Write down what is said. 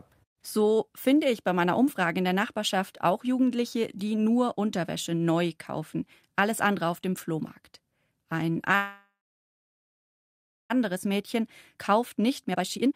ab. So finde ich bei meiner Umfrage in der Nachbarschaft auch Jugendliche, die nur Unterwäsche neu kaufen, alles andere auf dem Flohmarkt. Ein anderes Mädchen kauft nicht mehr bei Shein,